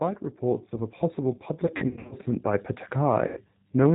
reports of a possible public endorsement by Pataki, no